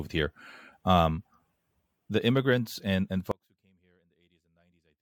here. Um, the immigrants and, and folks who came here in the 80s and 90s, I